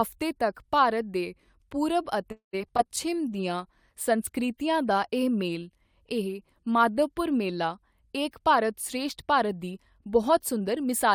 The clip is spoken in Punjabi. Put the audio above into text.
ਹਫ਼ਤੇ ਤੱਕ ਭਾਰਤ ਦੇ ਪੂਰਬ ਅਤੇ ਪੱਛਮ ਦੀਆਂ ਸੰਸਕ੍ਰਿਤੀਆਂ ਦਾ ਇਹ ਮੇਲ, ਇਹ ਮਾਧਵਪੁਰ ਮੇਲਾ ਏਕ ਭਾਰਤ ਸ਼੍ਰੇਸ਼ਠ ਭਾਰਤ ਦੀ ਬਹੁਤ ਸੁੰਦਰ ਮਿਸਾਲ